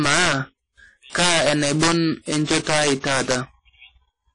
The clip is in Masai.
amaa kaa enaibon enchoto ai taata